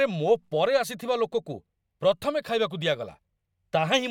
ମୋ ପରେ ଆସିଥିବା ଲୋକକୁ ପ୍ରଥମେ ଖାଇବାକୁ ଦିଆଗଲା, ତାହାହିଁ